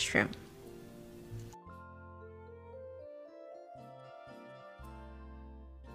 mushroom.